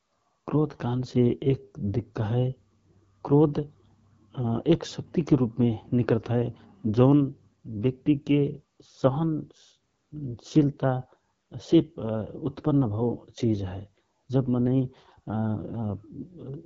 क्रोध कहनसे दिक्क हए, क्रोध एक शक्तिके रूपमे निकरत हए जौन ब्यक्तिके सहन सिलतासे उत्पन्न भव चिज हए ।